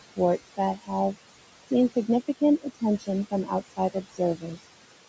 reports that have seen significant attention from outside observers.